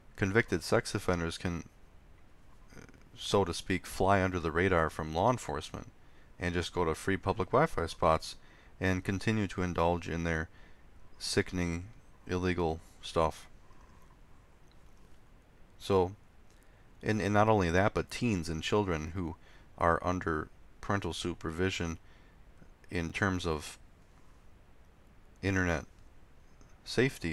convicted sex offenders can, uh, so to speak, fly under the radar from law enforcement and just go to free public Wi-Fi spots and continue to indulge in their sickening illegal stuff. So, and, and not only that, but teens and children who are under parental supervision in terms of internet safety,